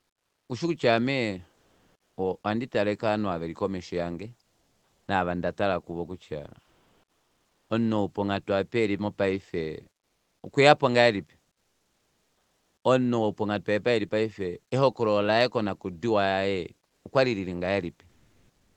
oushikutya ame ohandi tale kovanhu ovo veli komesho yange naava ndatala kuvo kutya omunhu ou ponghatu aapa eli mopaife okweyapo ngahelipi omunhu ponghatu aapa eli paife ehokololo laye konakudiwa yaye okwali lili ngahelipi